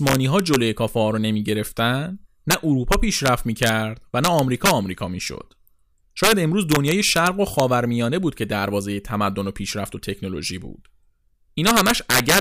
عثمانی جلوی کافه رو نه اروپا پیشرفت میکرد و نه آمریکا آمریکا میشد شاید امروز دنیای شرق و خاورمیانه بود که دروازه تمدن و پیشرفت و تکنولوژی بود اینا همش اگره